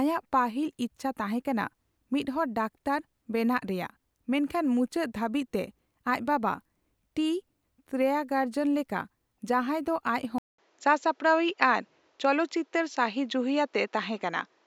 ᱟᱭᱟᱜ ᱯᱟᱹᱦᱤᱞ ᱤᱪᱪᱷᱟᱹ ᱛᱟᱦᱮᱸ ᱠᱟᱱᱟ ᱢᱤᱫᱦᱚᱲ ᱰᱟᱠᱛᱟᱨ ᱵᱮᱱᱟᱜ ᱨᱮᱭᱟᱜ, ᱢᱮᱱᱠᱷᱟᱱ ᱢᱩᱪᱟᱹᱫ ᱫᱷᱟᱹᱵᱤᱡᱛᱮ ᱟᱡ ᱵᱟᱵᱟ ᱴᱤ ᱛᱮᱭᱟᱜᱨᱟᱡᱚᱱ ᱞᱮᱠᱟ, ᱡᱟᱦᱟᱸᱭ ᱫᱚ ᱟᱡᱦᱚᱸ ᱥᱟᱥᱟᱯᱲᱟᱣᱤᱡ ᱟᱨ ᱪᱚᱞᱚᱛᱪᱤᱛᱟᱹᱨ ᱥᱟᱹᱦᱤᱡᱩᱦᱤᱭᱟᱱᱮ ᱛᱟᱸᱦᱮᱠᱟᱱᱟ,